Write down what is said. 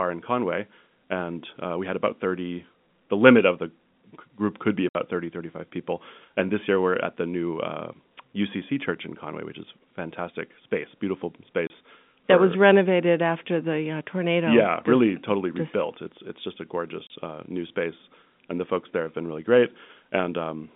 in Conway, and uh, we had about 30 the limit of the group could be about 30 35 people and this year we're at the new uh, ucc church in conway which is fantastic space beautiful space that was renovated after the uh, tornado yeah really totally rebuilt it's it's just a gorgeous uh, new space and the folks there have been really great and um,